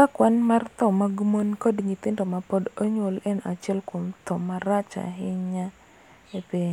kwan mar tho mag mon kod nyithindo ma pod onyuol en achiel kuom tho ma rach ahinya e piny.